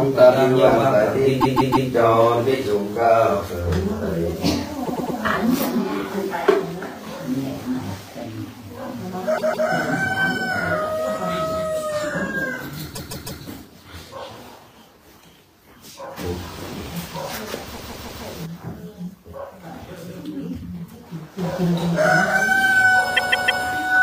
thông ta linh tại thiên tròn tiết dụng cao